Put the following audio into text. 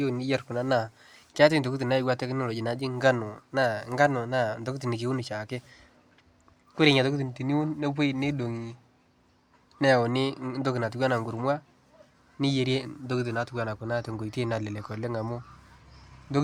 yieu niyier kuna naa keeta tokitin nayau technology naaji ngano naa ngano naa tokitin nikiun eshiake. Kore ina toki teniun nepuoi neidongi neyauni toki natiu enaa ekurma niyierie tokitin natiu ena kuna te koitoi nalelek amu,